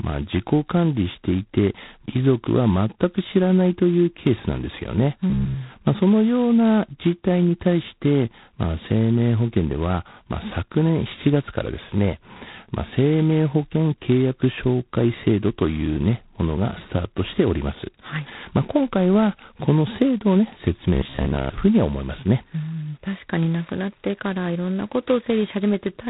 まあ、自己管理していて、遺族は全く知らないというケースなんですよね。うん、まあ、そのような事態に対して、まあ、生命保険では、まあ、昨年7月からですね、まあ、生命保険契約紹介制度というね、ものがスタートしております。はい、まあ、今回はこの制度をね、説明したいなというふうには思いますね。うん確かに亡くなってからいろんなことを整理し始めて大